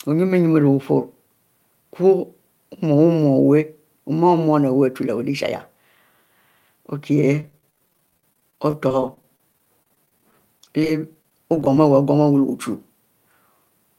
leh bufurro oku wunhu o' wuhu mun kri mmuwu o chu leh ishari opie otor adeh leh ojum iwu ari gumu wu